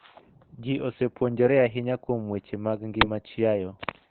Ji osepuonjore ahinya kuom weche mag ngima chiayo.